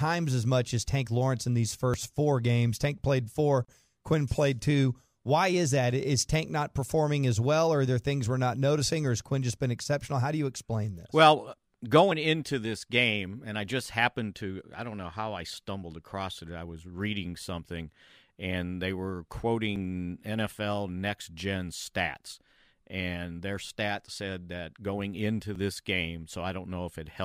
times as much as Tank Lawrence in these first four games. Tank played four, Quinn played two. Why is that? Is Tank not performing as well, or are there things we're not noticing, or has Quinn just been exceptional? How do you explain this? Well, going into this game, and I just happened to, I don't know how I stumbled across it. I was reading something, and they were quoting NFL next gen stats. And their stat said that going into this game, so I don't know if it